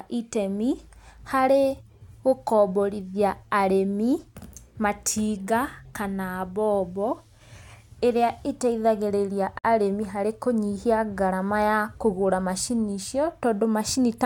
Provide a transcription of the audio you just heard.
itemi, harĩ gũkomborithia arĩmi matinga kana mbombo, iria iteithagĩrĩria arĩmi harĩ kũnyihia ngarama ya kũgũra macini icio, tondũ macini ta